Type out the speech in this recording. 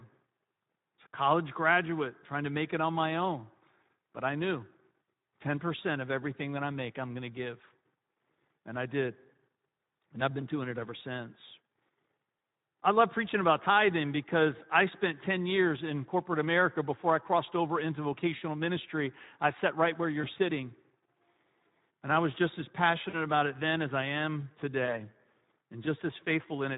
was a college graduate trying to make it on my own, but I knew 10% of everything that I make, I'm going to give. And I did. And I've been doing it ever since. I love preaching about tithing because I spent 10 years in corporate America before I crossed over into vocational ministry. I sat right where you're sitting. And I was just as passionate about it then as I am today, and just as faithful in it